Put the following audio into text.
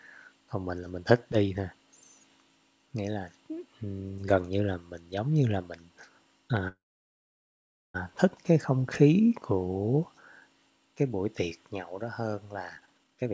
còn mình là mình thích đi thôi nghĩa là um, gần như là mình giống như là mình à, thích cái không khí của cái buổi tiệc nhậu đó hơn là cái